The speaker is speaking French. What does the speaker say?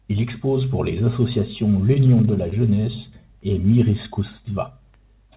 Il expose pour les associations l'Union de la jeunesse et Mir iskousstva.